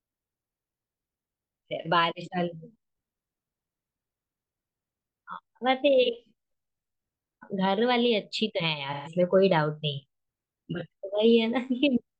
फिर बारिश वाले वैसे एक घर वाली अच्छी तो है यार इसमें कोई डाउट नहीं बट वही है ना कि